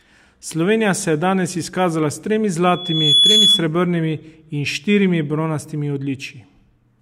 Slovenija se je danes izkazala s tremi zlatimi, tremi srebrnimi in štirimi bronastimi odličji.